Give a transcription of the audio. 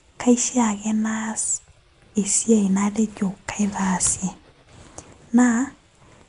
kaishaa ake naas esiai natejo kaasie na